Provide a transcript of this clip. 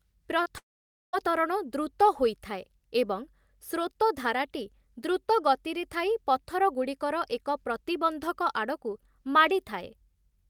ପ୍ରଥମେ ଅବତରଣ ଦ୍ରୁତ ହୋଇଥାଏ ଏବଂ ସ୍ରୋତ ଧାରାଟି ଦ୍ରୁତ ଗତିରେ ଥାଇ, ପଥରଗୁଡ଼ିକର ଏକ ପ୍ରତିବନ୍ଧକ ଆଡ଼କୁ ମାଡ଼ିଥାଏ ।